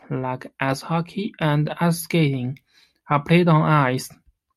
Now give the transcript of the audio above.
like ice hockey and ice skating, are played on ice.